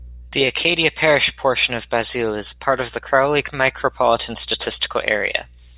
The Acadia Parish portion of Basile is part of the Crowley Micropolitan Statistical Area.